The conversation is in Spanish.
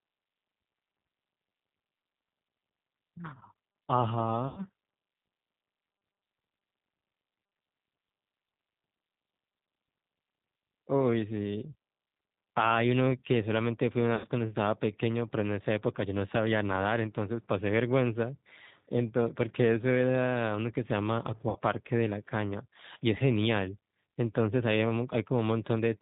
Ajá. Uy, sí. Hay uno que solamente fui una cuando estaba pequeño, pero en esa época yo no sabía nadar, entonces pasé vergüenza, ento- porque eso era uno que se llama Acuaparque de la Caña, y es genial. Entonces hay, un- hay como un montón de